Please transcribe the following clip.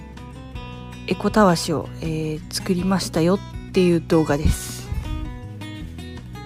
エコたわしを、え作りましたよっていう動画です